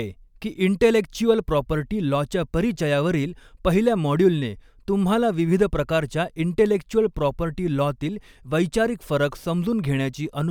की intellectual property लॉच्या परिचयावरील पहिल्या मॉड्यूलने तुम्हाला विविध प्रकारच्या इंटेलेक्चुअल प्रॉपर्टी लॉतील वैचारिक फरक समजून घेण्याची